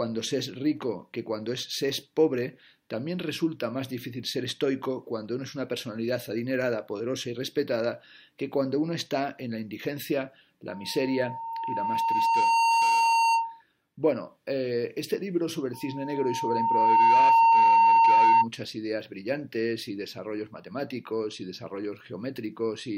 cuando se es rico que cuando se es pobre, también resulta más difícil ser estoico cuando uno es una personalidad adinerada, poderosa y respetada que cuando uno está en la indigencia, la miseria y la más triste soledad. Bueno, eh, este libro sobre el cisne negro y sobre la improbabilidad, eh, en el que hay muchas ideas brillantes y desarrollos matemáticos y desarrollos geométricos